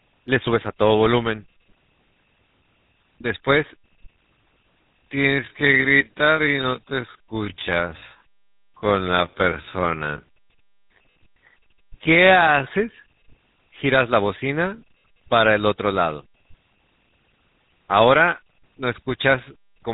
le subes a todo volumen Después tienes que gritar y no te escuchas con la persona. ¿Qué haces? Giras la bocina para el otro lado. Ahora no escuchas como